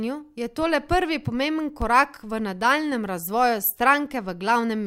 je to le prvi pomemben korak v nadaljnjem razvoju stranke v glavnem